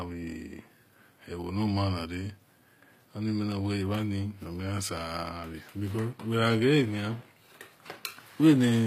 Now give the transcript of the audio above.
evonmanara because weavana